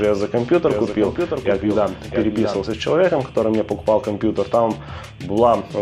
же я за компьютер купил. Я когда переписывался с человеком, который мне покупал компьютер, там была вот